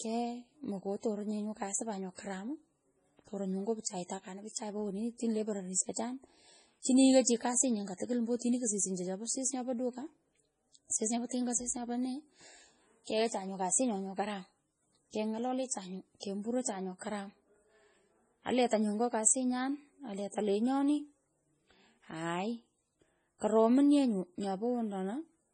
Kee, mokotoronye kasi pat nyo karam, otoron nyu ngo pichai tapkana pichai po woni chini le pororis kochan chini yioi chi kusing anya tukwol combo otini kusinyi anga sis nyopo tinga. sis nyopo tinga sis nyopo nee, keacha nyu kasinyo nyo karam. Keny’ololecha nyu, kemborocha nyo karam, aletanyuu ago kasinyan, aletan lenyoni, aai, konomin yee nyuu nyopo ondona,